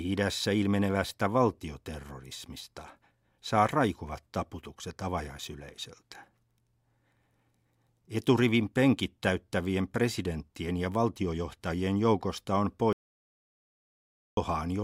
Lähi-idässä ilmenevästä valtioterrorismista saa raikuvat taputukset avajaisyleisöltä. Eturivin penkit täyttävien presidenttien ja valtiojohtajien joukosta on poissa Dohaan jo